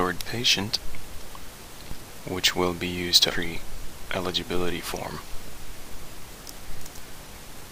patient which will be used to entry eligibility form.